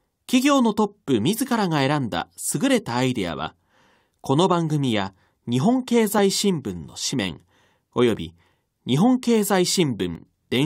企業のトップ自らが選んだ優れたアイデアはこの番組や日本経済新聞の紙面および日本経済新聞電